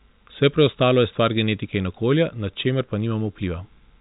Vse preostalo je stvar genetike in okolja, nad čemer pa nimamo vpliva.